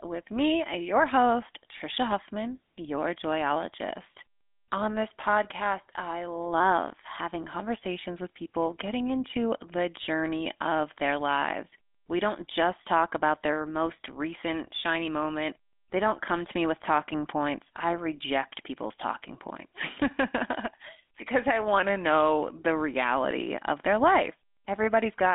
with me, your host, Trisha Huffman, your joyologist. On this podcast, I love having conversations with people getting into the journey of their lives. We don't just talk about their most recent shiny moment. They don't come to me with talking points. I reject people's talking points because I want to know the reality of their life. Everybody's got